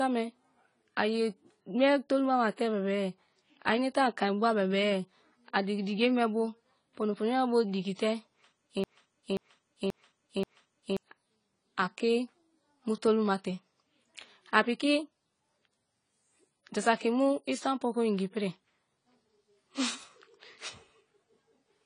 me a ye me toluma wate̱ be̱be̱ a inete an kai bua be̱be̱ a digi digi ye me bu̱, pono pono ye me bu digi te a ki mu tolu ma te̱ a piki sa suki mu i̱sam poko ingi prie